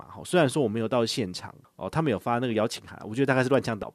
好，虽然说我没有到现场哦，他们有发那个邀请函，我觉得大概是乱枪打鸟